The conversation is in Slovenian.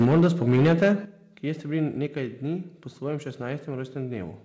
morda spominjate, kje ste bili nekaj dni po svojem šestnajstem rojstnem dnevu?